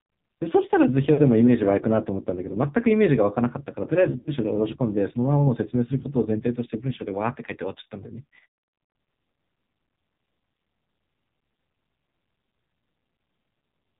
でそしたら図表でもイメージ湧くなと思ったんだけど、全くイメージが湧かなかったから、とりあえず文章で下ろし込んで、そのままもう説明することを前提として文章でわーって書いて終わっちゃったんだよね。